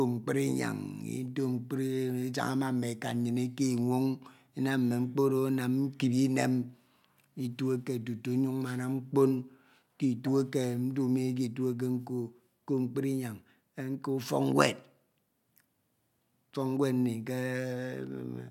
mkpri inyan isana ma mme eka nnyin oro ke inwon anam mme mkpo oro anam nkip inem tutu eke tutu nyin mmama mkpon kitu eke. ndu mi ke itu eke nko. nko mkpri inyan nka ufok nwed. ufok nwed nni ke